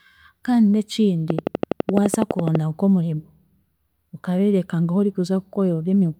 Kandi n'ekindi, waaza kuronda nk'omurimo, okabeereka ngu ahoorikuza kukorera orurimi